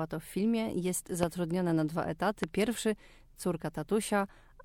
to w filmie, jest zatrudniona na dwa etaty. Pierwszy córka tatusia,